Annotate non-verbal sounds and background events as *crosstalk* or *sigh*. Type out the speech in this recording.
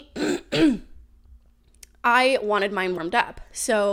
*clears throat* I wanted mine warmed up. So